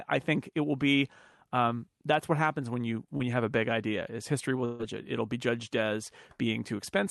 I think it will be. Um, that's what happens when you when you have a big idea is history will judge it it'll be judged as being too expensive